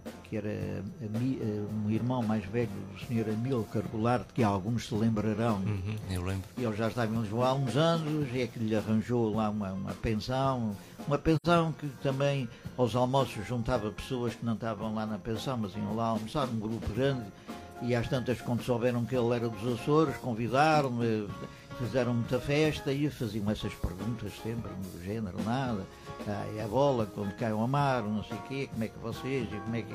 que era um irmão mais velho do Sr. Amilcar Goulart, que alguns se lembrarão. Uhum, eu lembro. Ele já estava em Lisboa há uns anos e é que lhe arranjou lá uma, uma pensão, uma pensão que também aos almoços juntava pessoas que não estavam lá na pensão, mas iam lá almoçar, um grupo grande. E às tantas, quando souberam que ele era dos Açores, convidaram-me fizeram muita festa e faziam essas perguntas sempre, no género, nada. Ah, e a bola, quando cai ao mar, não sei o quê, como é que vocês e como é que